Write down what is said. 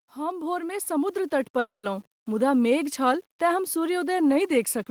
हम भोरमे समुद्र तट पर गेलहुँ, मुदा मेघ छल तेँ हम सूर्योदय नहि देखि सकलहुँ